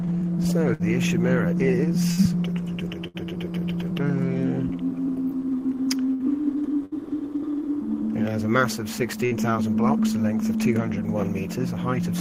So, the Ishimura is... It has a mass of 16,000 blocks, a length of 201 metres, a height of